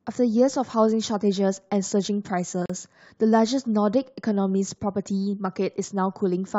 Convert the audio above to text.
after years of housing shortages and surging prices the largest Nordic economy's property market is now cooling